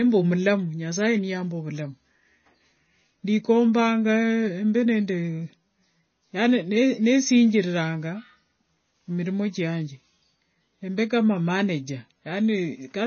nimba omulamu nyasaye naamba ovulamu, ndekombanga mbe nende yaaani nesinjiriranga emirimo chiange, embe kama manager, yaani ikasi